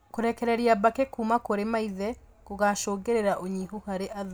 Kũrekereria mbakĩ kuuma kũrĩ maithe gũgacũngĩrĩria ũnyihu harĩ